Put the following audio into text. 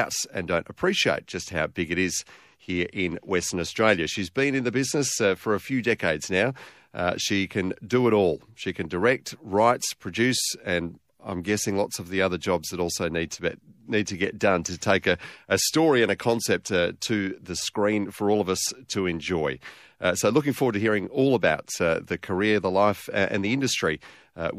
about and don't appreciate just how big it is here in Western Australia. She's been in the business uh, for a few decades now. Uh, she can do it all. She can direct, write, produce, and I'm guessing lots of the other jobs that also need to be, need to get done to take a, a story and a concept uh, to the screen for all of us to enjoy. Uh, so, looking forward to hearing all about uh, the career, the life, and the industry uh,